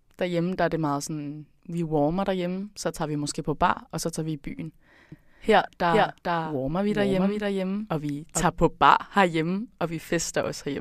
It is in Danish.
Derhjemme der er det meget sådan, vi warmer derhjemme, så tager vi måske på bar, og så tager vi i byen. Her der warmer vi derhjemme, og vi tager på bar herhjemme, og vi fester også herhjemme.